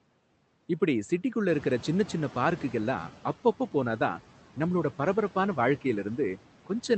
இப்படி சிட்டிக்குள்ள இருக்குற சின்னச் சின்ன பார்க்குக்கெல்லாம் அப்பப்ப போனா தான் நம்மளோட பரபரப்பான வாழ்க்கையில இருந்து கொஞ்ச